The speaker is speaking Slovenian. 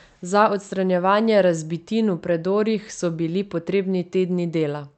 Za odstranjevanje razbitin v predorih so bili potrebni tedni dela.